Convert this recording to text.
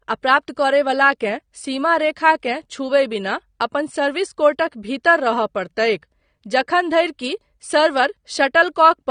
आ प्राप्त करयवला केँ सीमा रेखाकेँ छुबय बिना अपन सर्विस कोर्टक भीतर रहय पड़तैक जखन धरि कि सर्वर शटलकॉक